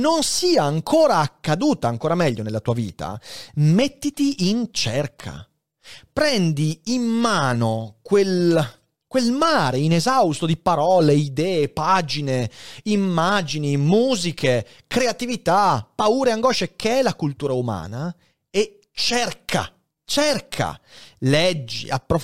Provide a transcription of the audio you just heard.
non sia ancora accaduta, ancora meglio nella tua vita, mettiti in cerca. Prendi in mano quel, quel mare inesausto di parole, idee, pagine, immagini, musiche, creatività, paure, angosce che è la cultura umana e cerca cerca, leggi,